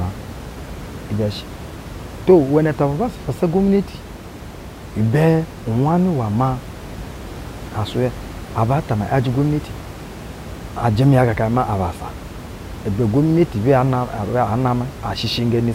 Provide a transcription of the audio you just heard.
maa ibɛ shɛ, to, iwɛnnɛ ta bubassa zasa gwomineti, ibɛ iwanɛ ugwomineti a jɛmɛ ya kakayɛ maa abassa. ibɛ ugwomineti-ebe, aa namɛ e shishingeni